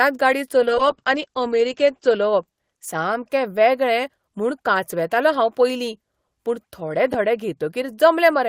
गाडी चलोवप आनी अमेरीकेंत चलोवप सामकें वेगळें म्हूण कांचवेतालों हांव पयलीं, पूण थोडे धडे घेतकीर जमलें मरे